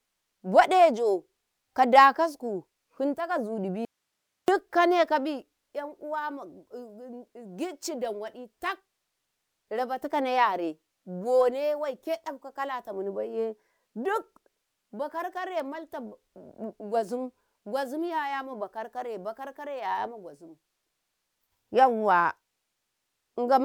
boɗejo ka dakasku finta kazu ɗibi duk kane kaƃi “yan uwa Ngid aidan waɗi tak rabatukau na yare bone waike ɗafkau kalatumini baiye, duk bakar-kare malta Ngwazim, Ngwanzim yaya ma bakar-kare, bakar-kare yayata Ngwazim yauwa, Ngama